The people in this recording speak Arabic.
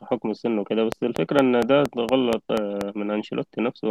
حكم السن وكده بس الفكرة ان ده غلط آه، من انشيلوتي نفسه